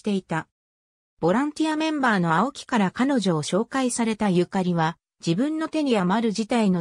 ていた。ボランティアメンバーの青木から彼女を紹介されたゆかりは、自分の手に余る事態の